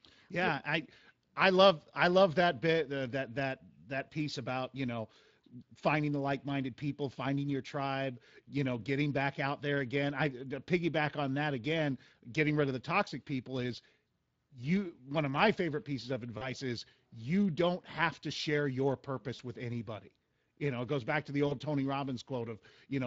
Yeah, well, I I love I love that bit uh, that that that piece about you know finding the like-minded people finding your tribe you know getting back out there again i to piggyback on that again getting rid of the toxic people is you one of my favorite pieces of advice is you don't have to share your purpose with anybody you know it goes back to the old tony robbins quote of you know